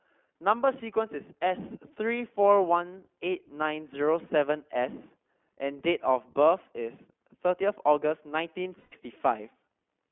number sequence is S three four one eight nine zero seven S and date of birth is thirtieth August nineteen sixty five